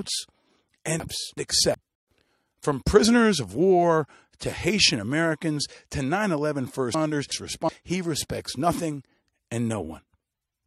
and accepts. From prisoners of war to Haitian Americans to 9 11 first responders, he respects nothing and no one.